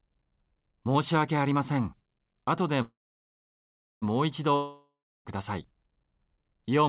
申し訳ありません。後でもう一度ください。4